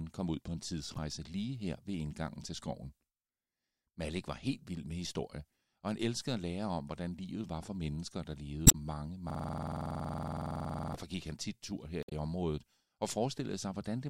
kom ud på en tidsrejse lige her ved indgangen til skoven. Malik var helt vild med historie, og han elskede at lære om, hvordan livet var for mennesker, der levede mange, mange Derfor gik han tit tur her i området og forestillede sig, hvordan det